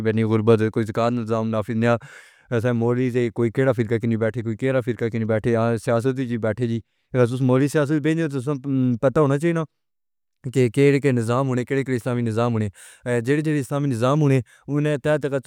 بھری غربت ہے کوئی زکوٰۃ نظام نہیں ہے مولی نہیں ہے کیسے فرقے کے نی بیٹھے کوئی کیڑا فرقہ کے نہیں بیٹھے سیاستوں جی بیٹھے جی مولوی سیاست گے ہیں تو پتا ہونا چاہیے نا کہ کے کے نظام ہونے کے لئے اسلامی نظام ہونے سے پھر اسلامی نظام ہونے